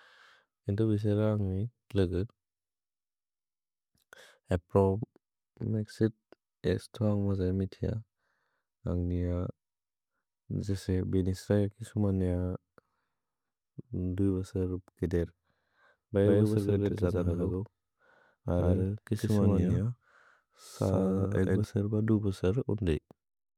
किन्दु बिस लन्गि लगद्। अप्रओ मेक्सित् एस्तुअन्ग् बजए मितिअ। अन्गिअ जेसे बेनिस्रए किसुमनिअ दु बसर् गिदेर्। ब एगु बसर् गत जन् हगु, अर्रे किसुमनिअ स एगु बसर् ब दु बसर् उन्दि।